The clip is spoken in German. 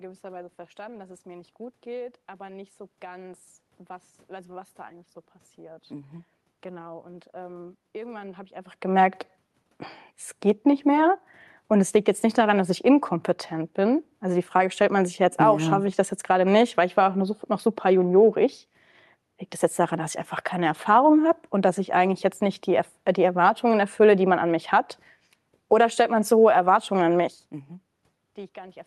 gewisser Weise verstanden, dass es mir nicht gut geht, aber nicht so ganz, was, also was da eigentlich so passiert. Mhm. Genau. Und ähm, irgendwann habe ich einfach gemerkt, es geht nicht mehr. Und es liegt jetzt nicht daran, dass ich inkompetent bin. Also die Frage stellt man sich jetzt auch, ja. schaffe ich das jetzt gerade nicht, weil ich war auch nur so, noch super juniorig. Liegt das jetzt daran, dass ich einfach keine Erfahrung habe und dass ich eigentlich jetzt nicht die, die Erwartungen erfülle, die man an mich hat? Oder stellt man zu hohe Erwartungen an mich, mhm. die ich gar nicht